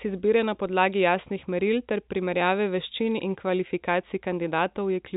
izbire na podlagi jasnih meril ter primerjave veščin in kvalifikacij kandidatov je